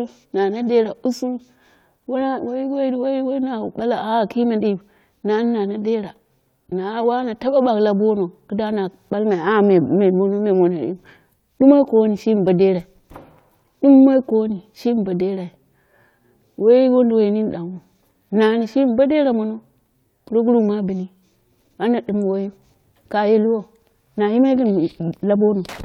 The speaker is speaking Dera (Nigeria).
na wai wai wai na bala ki wai diu, nami na na dera wana taba buu la bono kida na bulmiu nh memono me mono dunoi konu shimi bo derai, dumoi komi shimi bo derai, wai wunduwai wini danghu, eh shimi bo dera mono, proguru ma a bini ama dimmai wu kaye liwu, ama yimai gɨn la bono,